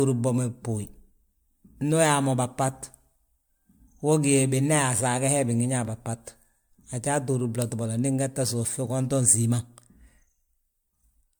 bwomi boye ndu uyaa mo babbat, we gí ye binan yaa asaage he bingi ñaa babbat. Ajaa túuri bloti bolo ndi ngette suufi guntoŋ siimaŋ.